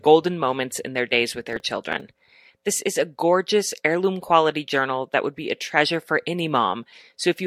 golden moments in their days with their children. This is a gorgeous heirloom quality journal that would be a treasure for any mom. So if you